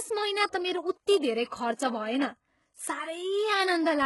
महिना त मेरो उति धेरै खर्च भएन। साह्रै आनन्द